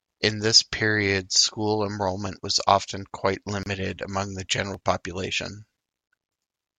In this period school enrollment was often quite limited among the general population.